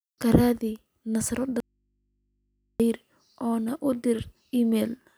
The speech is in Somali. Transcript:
ka raadi nasra xiriiro oo u dir iimayl